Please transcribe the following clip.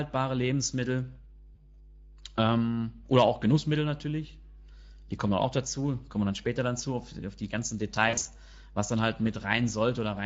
haltbare Lebensmittel ähm, oder auch Genussmittel natürlich. Die kommen dann auch dazu, kommen dann später dann zu, auf, auf die ganzen Details was dann halt mit rein sollte oder